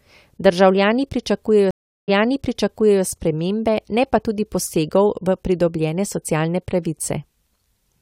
Državljani pričakujejo spremembe, ne pa tudi posegov v pridobljene socialne pravice.